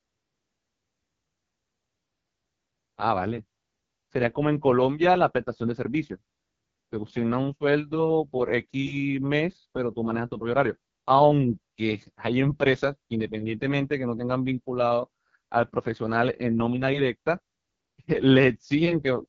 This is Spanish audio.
Ah, vale. Sería como en Colombia la prestación de servicio. Te asignan un sueldo por X mes, pero tú manejas tu propio horario. Aunque hay empresas, independientemente que no tengan vinculado al profesional en nómina directa, le exigen que